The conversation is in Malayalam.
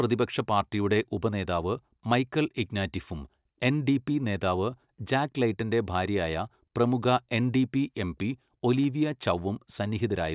പ്രതിപക്ഷ പാർട്ടിയുടെ ഉപനേതാവ് മൈക്കൽ ഇഗ്നാറ്റിഫും എൻഡിപി നേതാവ് ജാക്ക് ലെയ്ട്ടന്റെ ഭാര്യയായ പ്രമുഖ എൻഡിപി എംപി ഒലിവിയ ചൗവും സന്നിഹിതരായിരുന്നു.